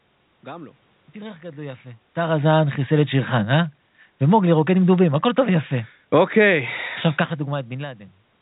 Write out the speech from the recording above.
גם לא. תראה איך גדלו יפה. טר הזן חיסל את שירחן, אה? ומוגלי רוקד עם דובים, הכל טוב ויפה. אוקיי. עכשיו קח לדוגמה את בן לאדן,